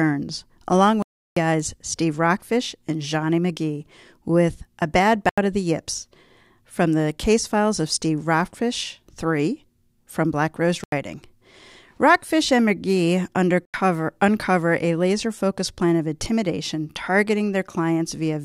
returns, along PIs Steve Rockfish and Johnny McGee, with A Bad Bout of the Yips from the case files of Steve Rockfish 3 from Black Rose Writing. Rockfish and McGee undercover, uncover a laser focused plan of intimidation targeting their clients via